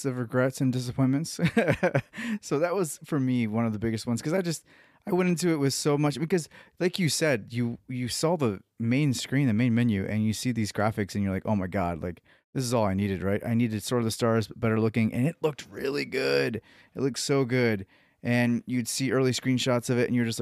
of regrets and disappointments. so that was for me one of the biggest ones because I just I went into it with so much because like you said, you you saw the main screen, the main menu, and you see these graphics and you're like, oh my god, like this is all I needed, right? I needed Sword of the Stars better looking, and it looked really good. It looked so good and you'd see early screenshots of it, and you're just